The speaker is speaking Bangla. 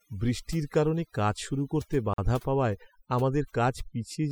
বৃষ্টির কারণে কাজ শুরু করতে বাধা পাওয়ায় আমাদের কাজ পিছিয়ে